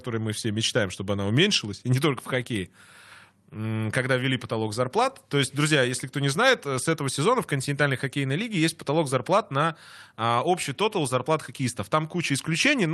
которой мы все мечтаем, чтобы она уменьшилась, и не только в хоккее когда ввели потолок зарплат. То есть, друзья, если кто не знает, э, с этого сезона в континентальной хоккейной лиге есть потолок зарплат на а, общий тотал зарплат хоккеистов. Там куча исключений,